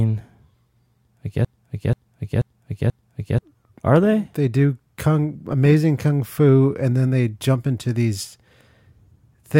I guess are they? They do kung amazing kung fu, and then they jump into these